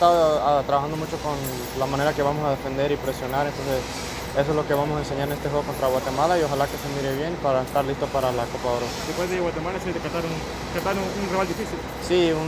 estado ah, trabajando mucho con la manera que vamos a defender y presionar, entonces eso es lo que vamos a enseñar en este juego contra Guatemala y ojalá que se mire bien para estar listo para la Copa Oro. Después de Guatemala se te un, un, rival difícil. Sí,